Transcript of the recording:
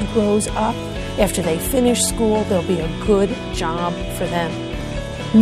grows up, after they finish school, there'll be a good job for them.